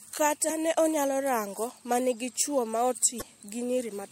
"Kata ne anyalo rango ma nigi chuo ma oti gi nyiri